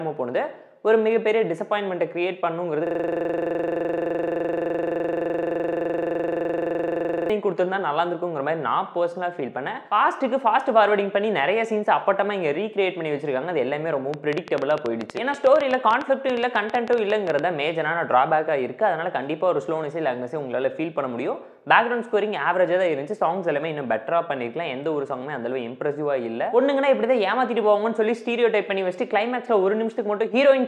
இல்லாமல் போனது ஒரு மிகப்பெரிய டிசப்பாயின்மெண்ட்டை கிரியேட் பண்ணுங்கிறது ரீசனிங் கொடுத்துருந்தா நல்லா இருக்குங்கிற மாதிரி நான் பர்சனலாக ஃபீல் பண்ணேன் ஃபாஸ்ட்டுக்கு ஃபாஸ்ட் ஃபார்வர்டிங் பண்ணி நிறைய சீன்ஸ் அப்பட்டமாக இங்கே ரீக்ரியேட் பண்ணி வச்சிருக்காங்க அது எல்லாமே ரொம்ப ப்ரிடிக்டபிளாக போயிடுச்சு ஏன்னா ஸ்டோரியில் கான்ஃப்ளிக்ட்டும் இல்லை கண்டென்ட்டும் இல்லைங்கிறத மேஜரான ட்ராபேக்காக இருக்குது அதனால் கண்டிப்பாக ஒரு ஸ்லோனஸே லங்னஸே உங்களால் ஃபீல் பண்ண முடியும் பேக்ரவுண்ட் ஸ்கோரிங் ஆவரேஜாக தான் இருந்துச்சு சாங்ஸ் எல்லாமே இன்னும் பெட்டராக பண்ணிருக்கலாம் எந்த ஒரு சாங்குமே அந்தளவு இம்ப்ரெசிவாக இல்லை ஒன்றுங்கன்னா இப்படி தான் ஏமாத்திட்டு போவாங்கன்னு சொல்லி ஸ்டீரியோ டைப் பண்ணி வச்சுட்டு கிளைமேக்ஸில் ஒரு நிமிஷத்துக்கு மட்டும் ஹீரோயின்